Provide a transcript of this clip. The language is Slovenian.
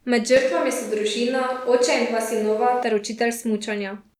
Med žrtvami so družina, oče in dva sinova, ter učitelj smučanja.